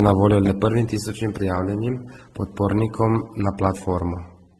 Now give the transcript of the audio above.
je na voljo le prvim tisoč prijavljenim podpornikom na platformo.